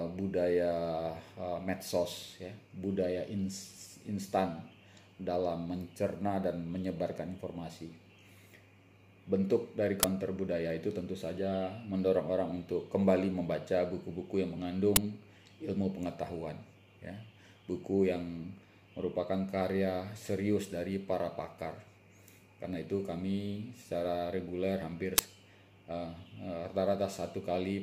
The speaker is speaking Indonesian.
budaya uh, medsos ya, budaya ins instan dalam mencerna dan menyebarkan informasi. Bentuk dari counter budaya itu tentu saja mendorong orang untuk kembali membaca buku-buku yang mengandung ilmu pengetahuan ya. Buku yang merupakan karya serius dari para pakar. Karena itu kami secara reguler hampir Eh, eh, rata-rata uh, satu kali